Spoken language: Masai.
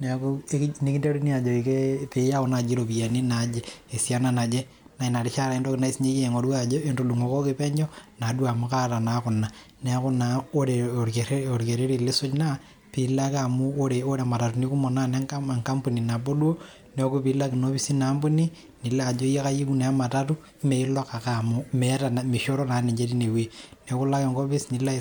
neeku nikinteruni aajoki piyau naji iropiyiani naaje esiana naje naa ina rishata eintoki naa naji iye ajo entudung'okoki penyo naa duo amu kaata naa Kuna neeku naa oree orkereri lisuj naa piilo ake amu oree imatatuni kumok naa ene nkampuni naboo duo neeku pilao ake ina office ina kampuni nilo ajo kayieu naa ematatu meilok ake amu meeishoru naa teine wei neeku ilo ake enkopis nilo